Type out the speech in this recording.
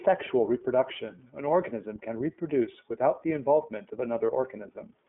asexual reproduction, an organism can reproduce without the involvement of another organism.